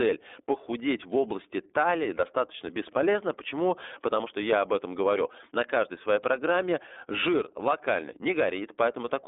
цель похудеть в области талии, достаточно бесполезно. Почему? Потому что я об этом говорю на каждой своей программе. Жир локально не горит, поэтому такое